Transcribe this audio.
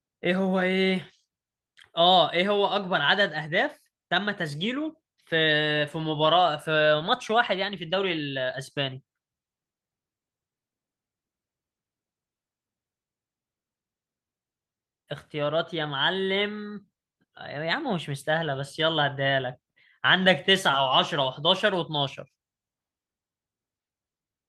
ايه هو ايه اه ايه هو اكبر عدد اهداف تم تسجيله في في مباراة في ماتش واحد يعني في الدوري الاسباني اختيارات يا معلم آه، يا عم مش مستاهلة بس يلا هديها لك عندك تسعة وعشرة وحداشر واتناشر